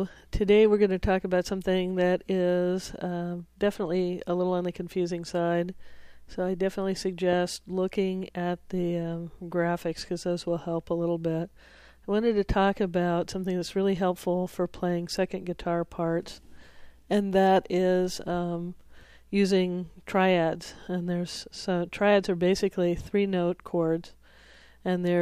Today we're going to talk about something that is uh, definitely a little on the confusing side. So I definitely suggest looking at the um, graphics because those will help a little bit. I wanted to talk about something that's really helpful for playing second guitar parts, and that is um, using triads. And there's so triads are basically three note chords, and